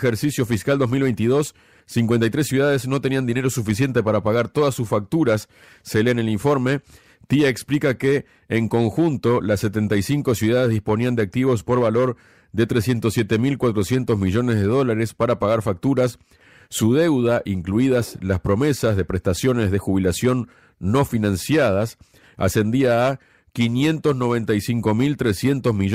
ejercicio fiscal 2022, 53 ciudades no tenían dinero suficiente para pagar todas sus facturas, se lee en el informe. Tía explica que, en conjunto, las 75 ciudades disponían de activos por valor de 307.400 millones de dólares para pagar facturas su deuda, incluidas las promesas de prestaciones de jubilación no financiadas, ascendía a 595.300